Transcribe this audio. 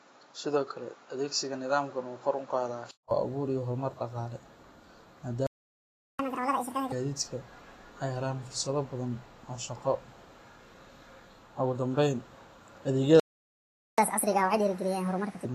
Sidoo kale, adeegsiga nidaamkan wuxuu kor u qaadaa shaqo abuur iyo horumar dhaqaale, maadaama darawallada iyo shirkadaha gaadiidka ay helaan fursado badan oo shaqo. Ugu dambeyn, adeegyadaas casriga ah waxay dhiirrigeliyaan horumarka